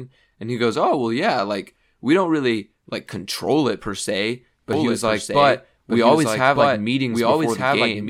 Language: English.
And he goes, "Oh well, yeah. Like we don't really like control it per se." But he was like, "But." We always have like meetings before the games